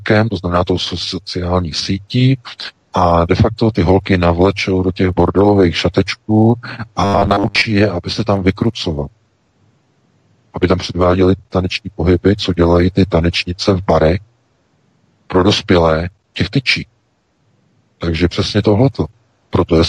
to znamená tou sociální sítí, a de facto ty holky navlečou do těch bordelových šatečků a naučí je, aby se tam vykrucoval. Aby tam předváděli taneční pohyby, co dělají ty tanečnice v bare, pro dospělé těch tyčí. Takže přesně tohleto. Proto je z